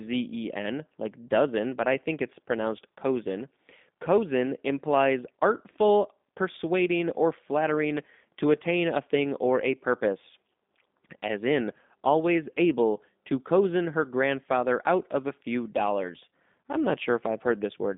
Z E N, like dozen, but I think it's pronounced cozen. Cozen implies artful, persuading, or flattering to attain a thing or a purpose, as in always able to cozen her grandfather out of a few dollars. I'm not sure if I've heard this word.